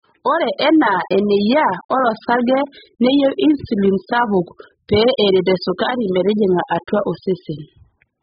Oree enaa eneyia, ore orsarge neyieu insulin sapuk pee eret esukari metijinga atua osesen.